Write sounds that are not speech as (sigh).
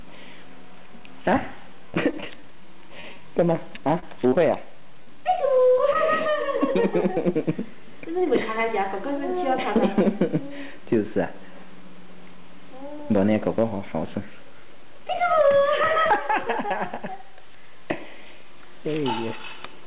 哎，(laughs) 啊？(laughs) 干嘛？啊，不会啊。哈哈哈哈哈哈。你们乖乖要 (laughs) 就是啊。端那狗狗好好吃。(laughs) 哎呀，